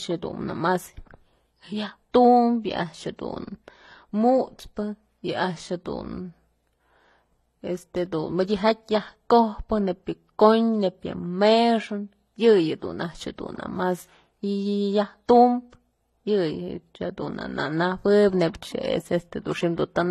jedun masyajtum yë a'ax jedun mut'spë, yë a'ax jedun este dun mëdyëjatyë yajkojpë neyb yë kondyë, mëxën yëyë dun a'ax mas yajtum yëyëch dun na najuëb neyb dun xi'im të